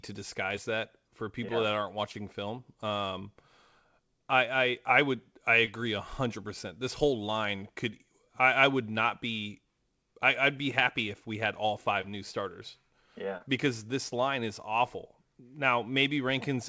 to disguise that for people yeah. that aren't watching film. Um, I, I I would I agree hundred percent. This whole line could I, I would not be I, I'd be happy if we had all five new starters. Yeah. Because this line is awful. Now maybe Rankins